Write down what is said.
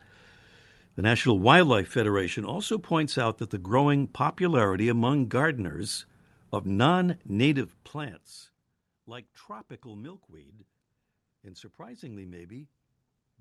The National Wildlife Federation also points out that the growing popularity among gardeners of non native plants like tropical milkweed and surprisingly, maybe,